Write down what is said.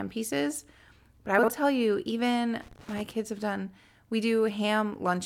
pieces. But I will tell you, even my kids have done, we do ham lunch